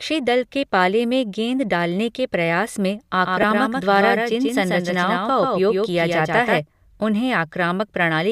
दल के पाले में गेंद डालने के प्रयास में आक्रामक द्वारा जिन संरचनाओं का उपयोग किया जाता है, उन्हें आक्रामक प्रणाली